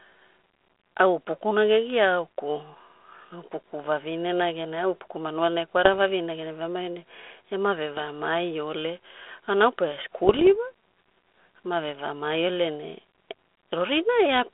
au upukuna gegeiaaokuo, upuku vavinena genai, au upuku manuale ekwareaole, vavinena genai eveamaio ne ema vevamaaiole. Aonai au pe skuli wa, ema vevamaaiole ne rorinai,